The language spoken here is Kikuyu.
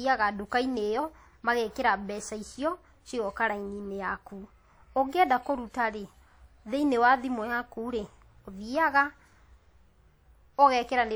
ũthiaga ndukainĩ ĩyo ,magekĩra mbeca icio, cigoka raini yaku. Ũngĩenda kũruta rĩ thĩinĩ wa thimũ yaku rĩ ũthiaga ,ũgekĩra nĩ